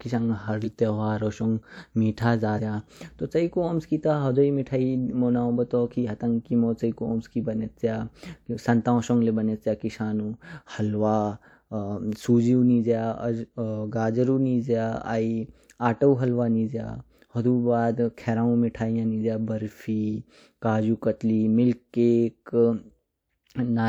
किशांग हर त्योहारो शोंग मीठा जाज्या। डू चिये कु ऊम्स्की ता होदो ही मिठाई मोनाओ ब्तो कि हाटंग किमो चयी कु ऊम्स्की बनेच्या, सन्ताओ शोंग क्य बनच्या किशानु हल्वा, सूजी उ निज्या, गाज्जरू निज्या आइ आटा उ निज्या। हुडु बाद खेरेऊ नीठैयां निज्या बर्फी, काजू कतली, मिल्क केक,